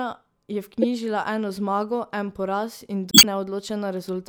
je vknjižila eno zmago, en poraz in neodločena